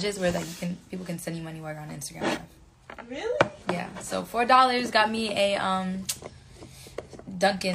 where like you can people can send you money while you're on Instagram. Really? Yeah. So four dollars got me a um Dunkin'